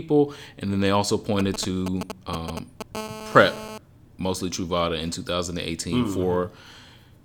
people. And then they also pointed to um, PrEP, mostly Truvada in 2018, mm-hmm. for